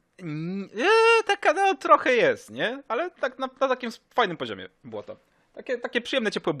Nie, mm, taka no, trochę jest, nie? Ale tak na, na takim fajnym poziomie błoto. Takie, takie przyjemne, ciepłe